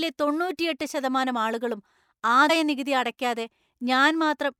തൊണ്ണൂറ്റിയെട്ട് ശതമാനം ആളുകളും ആദായനികുതി അടയ്‌ക്കാതെ ഞാൻ മാത്രം